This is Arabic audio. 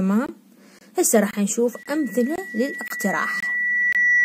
تمام هسه راح نشوف أمثلة للاقتراح